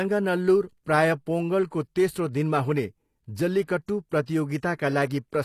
अलङ्गानल्लुर प्राय पोङ्गलको तेस्रो दिनमा हुने जल्लिकट्टू प्रतियोगिताका लागि